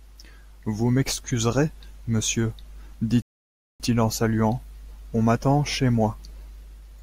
Vous m'excuserez, monsieur, dit-il en saluant, on m'attend chez moi.